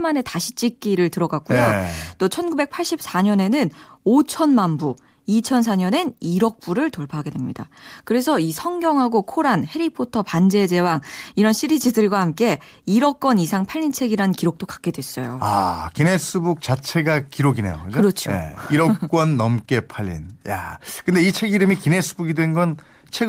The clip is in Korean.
만에 다시 찍기를 들어갔고요. 네. 또 1984년에는 5천만 부, 2004년엔 1억 부를 돌파하게 됩니다. 그래서 이 성경하고 코란, 해리포터, 반지의 제왕 이런 시리즈들과 함께 1억 권 이상 팔린 책이란 기록도 갖게 됐어요. 아 기네스북 자체가 기록이네요. 그렇죠. 그렇죠. 네, 1억 권 넘게 팔린. 야, 근데 이 책 이름이 기네스북이 된건 책을